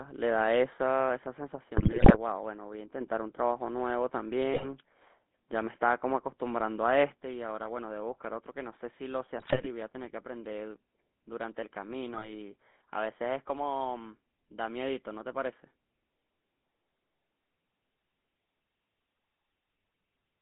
le da esa, esa sensación de, wow, bueno, voy a intentar un trabajo nuevo también. Ya me estaba como acostumbrando a este y ahora, bueno, debo buscar otro que no sé si lo sé hacer y voy a tener que aprender durante el camino y a veces es como mm, da miedito, ¿no te parece?